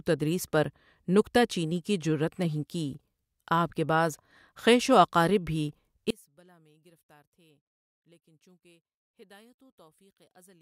تدریس پر نکتہ چینی کی جرات نہیں کی آپ کے بعض خویش و اقارب بھی اس بلا میں گرفتار تھے لیکن چونکہ ہدایت و توفیق ازلی